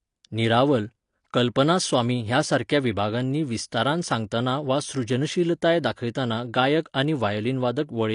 निरावल, कल्पनास्वामी ह्या सारक्या विभागांनी विस्तारान सांगतना वा सृजनशीलताय दाखयतना गायक आनी व्हायोलीनवादक वळेरेन